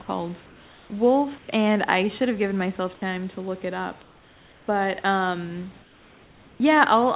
called Wolf. And I should have given myself time to look it up, but. Um, yeah, I'll, I'll mention